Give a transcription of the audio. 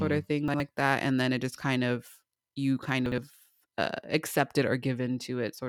sort of mm-hmm. thing like that and then it just kind of you kind of uh, accepted or given to it sort